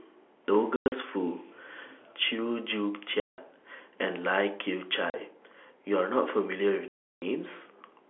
Douglas Foo Chew Joo Chiat and Lai Kew Chai YOU Are not familiar with Names